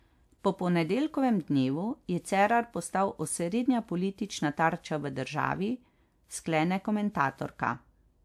Po ponedeljkovem dnevu je Cerar postal osrednja politična tarča v državi, sklene komentatorka.